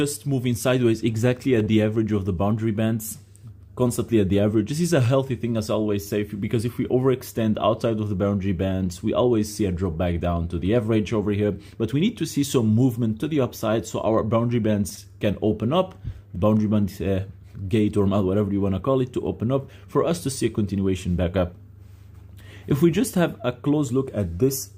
just moving sideways exactly at the average of the boundary bands constantly at the average. This is a healthy thing, as I always say, because if we overextend outside of the boundary bands, we always see a drop back down to the average over here. But we need to see some movement to the upside so our boundary bands can open up. The boundary band uh, gate or whatever you want to call it, to open up for us to see a continuation back up. If we just have a close look at this